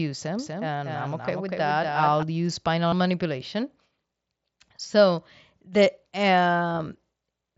use them, and I'm okay with that. I'll use spinal manipulation. So the um,